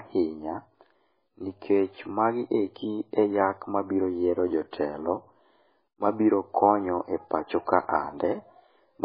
ahinya, nikech magi eki eyak mabiro yiero jotelo mabiro konyo e pacho ka ande,